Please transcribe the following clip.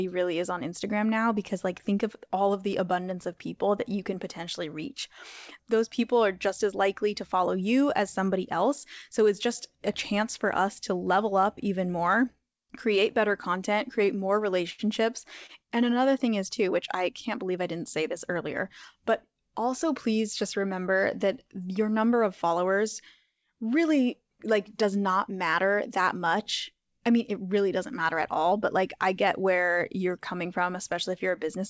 really is on Instagram now because, like, think of all of the abundance of people that you can potentially reach. Those people are just as likely to follow you as somebody else. So it's just a chance for us to level up even more create better content, create more relationships. And another thing is, too, which I can't believe I didn't say this earlier, but also please just remember that your number of followers really like does not matter that much I mean, it really doesn't matter at all, but like I get where you're coming from, especially if you're a business